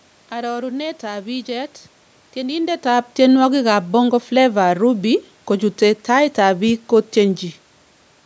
Arorunet ab bicheet , tyenindet ab tyenwokik ab Bongo fleva Ruby kochute tait ab biik kotyenji.